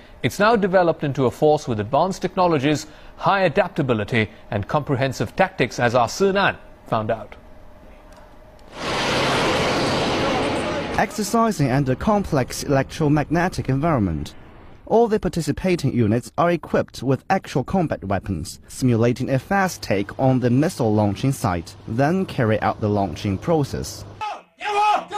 it's now developed into a force with advanced technologies, high adaptability, and comprehensive tactics, as our Sunan found out. Exercising under complex electromagnetic environment, all the participating units are equipped with actual combat weapons, simulating a fast take on the missile launching site, then carry out the launching process.